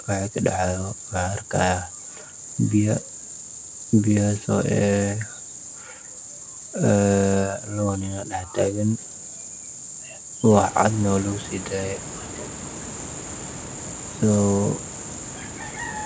waxaan ka dah arayoh biya biyahas oo ah, aa lawa nin oo daxtagan, wax cad nah wa lugu siday, so